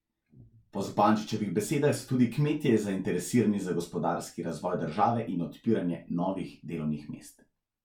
Po Zupančičevih besedah so tudi kmetje zainteresirani za gospodarski razvoj države in odpiranje novih delovnih mest.